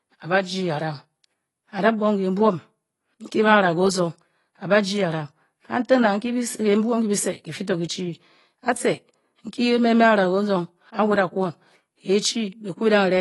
ara ge anang ara boung ben bown inke ba boven kesung ara ge arang kentan na kiye ba bun tusu nke nga ku be fe insulin